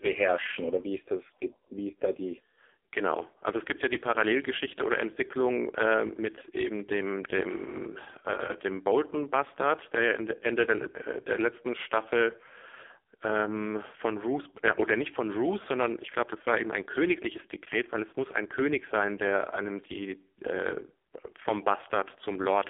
beherrschen, oder wie ist das, wie ist da die? Genau. Also es gibt ja die Parallelgeschichte oder Entwicklung äh, mit eben dem, dem, äh, dem Bolton-Bastard, der ja Ende der, äh, der letzten Staffel ähm, von Roos, oder nicht von Roos, sondern ich glaube, das war eben ein königliches Dekret, weil es muss ein König sein, der einem die äh, vom Bastard zum Lord